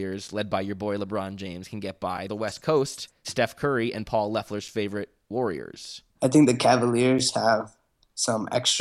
led by your boy LeBron James, can get by the West Coast, Steph Curry, and Paul Loeffler's favorite Warriors? I think the Cavaliers have some extra